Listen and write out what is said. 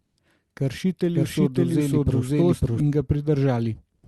Kršitelju so odvzeli prostost in ga pridržali.